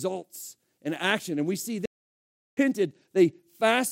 results in action. And we see them, repented, they fasted,